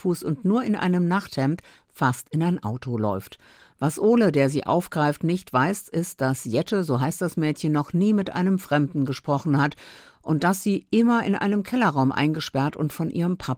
und nur in einem Nachthemd fast in ein Auto läuft. Was Ole, der sie aufgreift, nicht weiß, ist, dass Jette, so heißt das Mädchen, noch nie mit einem Fremden gesprochen hat und dass sie immer in einem Kellerraum eingesperrt und von ihrem Papa